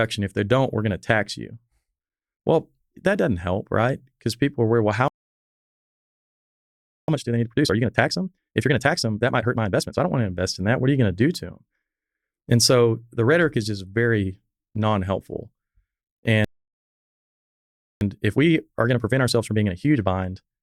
production. If they don't, we're going to tax you. Well, that doesn't help, right? Because people are worried, well, how much do they need to produce? Are you going to tax them? If you're going to tax them, that might hurt my investment. So I don't want to invest in that. What are you going to do to them? And so the rhetoric is just very non helpful. And if we are going to prevent ourselves from being in a huge bind